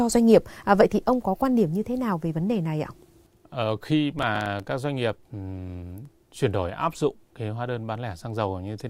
cho doanh nghiệp. À, vậy thì ông có quan điểm như thế nào về vấn đề này ạ? Ờ, khi mà các doanh nghiệp um, chuyển đổi áp dụng cái hóa đơn bán lẻ xăng dầu như thế